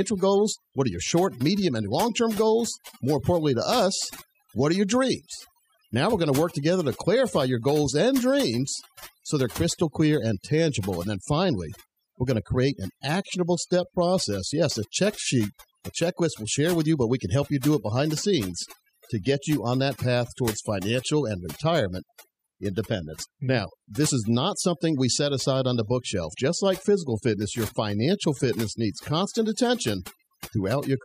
goals. What are your short, medium, and long term goals? More importantly to us, what are your dreams? Now, we're going to work together to clarify your goals and dreams so they're crystal clear and tangible. And then finally, we're going to create an actionable step process. Yes, a check sheet, a checklist we'll share with you, but we can help you do it behind the scenes to get you on that path towards financial and retirement independence. Okay. Now, this is not something we set aside on the bookshelf. Just like physical fitness, your financial fitness needs constant attention throughout your